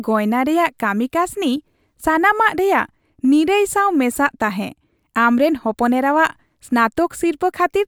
ᱜᱚᱭᱱᱟ ᱨᱮᱭᱟᱜ ᱠᱟᱹᱢᱤ ᱠᱟᱹᱥᱱᱤ, ᱥᱟᱢᱟᱱᱚᱢ ᱨᱮᱭᱟᱜ ᱱᱤᱨᱟᱹᱭ ᱥᱟᱶ ᱢᱮᱥᱟᱜ ᱛᱟᱦᱮᱸ, ᱟᱢ ᱨᱮᱱ ᱦᱚᱯᱚᱱ ᱮᱨᱟᱣᱟᱜ ᱥᱱᱟᱛᱚᱠ ᱥᱤᱨᱯᱟᱹ ᱠᱷᱟᱹᱛᱤᱨ